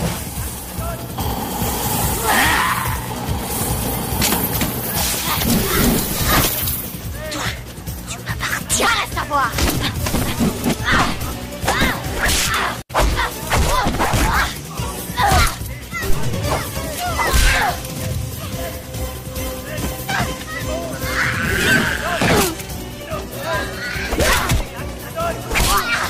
Toi, tu m'appartiens à savoir